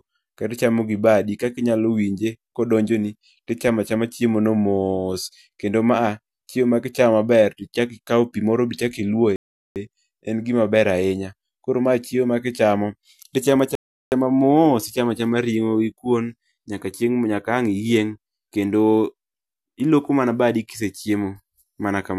kata ichamo gi badi kaka inyalo winje ka odonjoni, tichamo achama chiemono moos kendo maa chiemo ma ka ichamo maber to ichako ikao pi moro ma ichak iluoe, en gima ber ahinya. Koro mae chiemo ma ka ichamo, tichame achama mos, ichama chama ring'o gi kuon nyaka chieng' nyaka ang' iyieng' kendo iluoko mana badi ka isechiemo. Mana